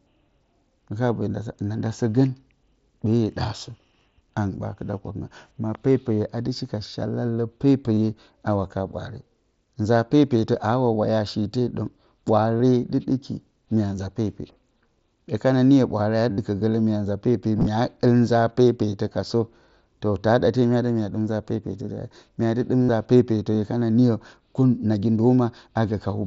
Ndi ɓa boyo nda sa, nanda sǝ gǝn, ɓee yǝ ɗa sǝ. Angɨn ɓa kɨɗa kwakɨnga. Ma pepeye a dɨ shi ka shalalǝ pepeye a waka ɓwaare. Nza pepetǝ, aawa waya a shi te ɗǝng, ɓwaare dɨ ɗɨki mya nza pepe, hye kana niyo ɓwaare aa ɗɨkǝ gǝlǝ mya nza pepe, myaa ɨl nza pepetǝ kasǝ, taa ɗate mya ɗa mya ɗɨm nza pepetǝ dǝ. mya dɨm nza pepetǝ hye kana niyo nagi do ma agǝ ka hubo